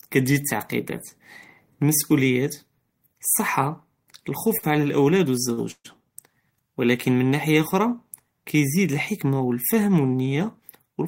קטג'י אלתעקידאת אלמס'וליות אססחה אלכופ על אלאולאד ואלזוגה, ולקין מן נהיה אחורה קייזיד אלחכמה ואלפهم ואלניה